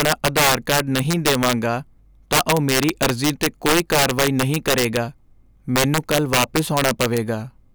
ਆਧਾਰ card ਨਹੀਂ ਦੇਵਾਂਗਾ, ਤਾਂ ਉਹ ਮੇਰੀ ਅਰਜ਼ੀ 'ਤੇ ਕੋਈ ਕਾਰਵਾਈ ਨਹੀਂ ਕਰੇਗਾ। ਮੈਨੂੰ ਕੱਲ੍ਹ ਵਾਪਿਸ ਆਉਣਾ ਪਵੇਗਾ।